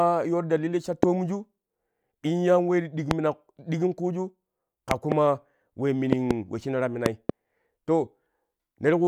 yooro dalili sha tomju in yaawe ti ɗik mina ɗikin kuju ka kuma ween minin wesshina ta minai to ne ti ku